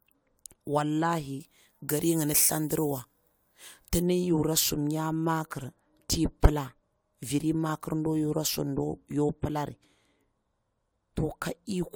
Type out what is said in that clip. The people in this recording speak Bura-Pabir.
Wallahi gari ngini thadirwa, tidi yura su mnya makir tipila viri ma kir dakwa yura suni yakwa pilari to ka ikor